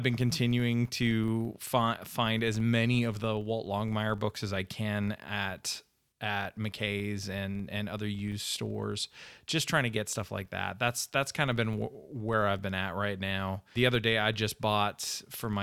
been continuing to fi- find as many of the Walt Longmire books as I can at at McKay's and and other used stores, just trying to get stuff like that. That's that's kind of been w- where I've been at right now. The other day, I just bought for